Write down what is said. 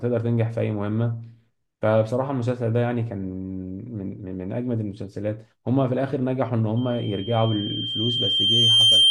هتقدر تنجح في اي مهمة فبصراحة المسلسل ده يعني كان من من من أجمد المسلسلات هما في الآخر نجحوا إن هما يرجعوا بالفلوس بس جه حصل